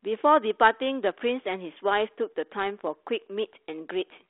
before departing the Prince and his wife took the time for a quick meet and greet